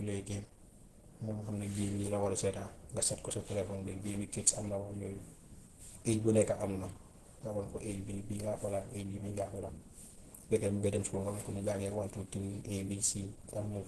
play game. Moom xam na game yii la war a seetaan nga seet ko sa téléphone bi game bi case am na yooyu, age bu nekk am na nga wan ko age bii bii la xoolaat age bii bii laa xoolaat. Su fekkee mu ngee dem school nga wan ko mu jàngee one, two, three, a, b, c